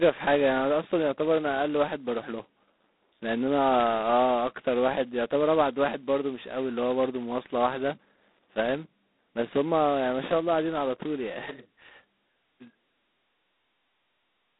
في حاجة يعني انا اصلا يعتبر انا اقل واحد بروح له لان انا اه اكتر واحد يعتبر ابعد واحد برضو مش قوي اللي هو برضو مواصلة واحدة فاهم بس هما يعني ما شاء الله قاعدين على طول يعني